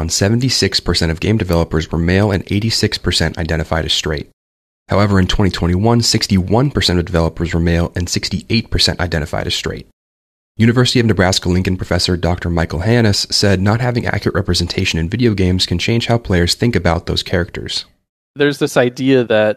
76% of game developers were male and 86% identified as straight. However, in 2021, 61% of developers were male and 68% identified as straight. University of Nebraska Lincoln professor Dr. Michael Hanus said not having accurate representation in video games can change how players think about those characters. There's this idea that